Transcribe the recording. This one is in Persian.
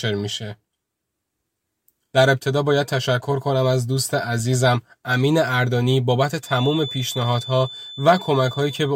میشه در ابتدا باید تشکر کنم از دوست عزیزم امین اردانی بابت تمام پیشنهادها و کمک هایی که به